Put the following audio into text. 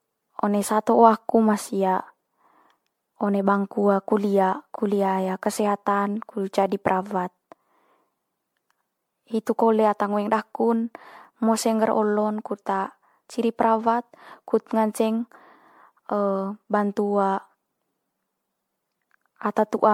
One saat ho aku masih one bangku kulia, kulia kesehatan kudut jadi perawat. Hitu kole ata ngoeng daku'n mose ngger olo'n kut ciri perawat, kut nganceng bantu ata tua'a